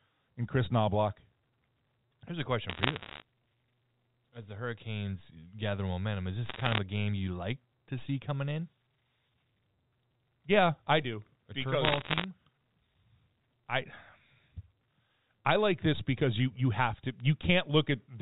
in Kris Knoblauch. Here's a question for you as the Hurricanes gather momentum, is this kind of a game you like to see coming in? Yeah, I do. A because team? I I like this because you you have to you can't look at their